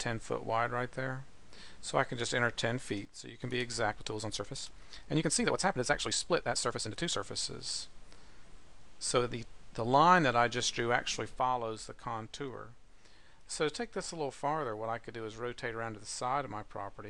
10 foot wide right there so I can just enter 10 feet so you can be exact with tools on surface and you can see that what's happened is actually split that surface into two surfaces so the the line that I just drew actually follows the contour so to take this a little farther, what I could do is rotate around to the side of my property.